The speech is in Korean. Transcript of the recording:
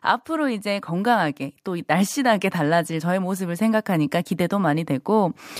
앞으로 이제 건강하게 또 날씬하게 달라질 저의 모습을 생각하니까 기대도 많이 되고